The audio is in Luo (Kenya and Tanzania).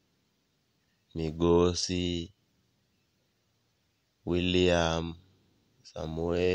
migosi William Samoei